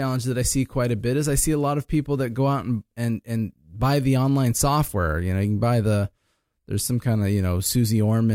challenge that I see quite a bit is I see a lot of people that go out and and and buy the online software. You know, you can buy the there's some kind of you know Susie Orman